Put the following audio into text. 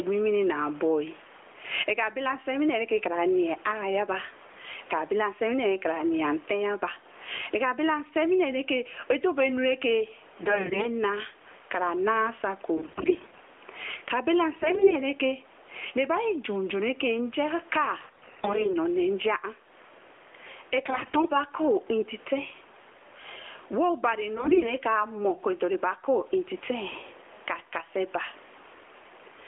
wiwii rekii na boii e kara bela siwine re ke kara yen ar yaba, kara bela si wine re kara yan tenyaba, kara bela siwine re ke a kara bai nu re doru na, kara nama soo kai gbare kara bela siwine reke re bari jun jun re ke ja kaa on re none jia ar a kara ton bai akáá ó e tite weh obari nomi ka kasi bai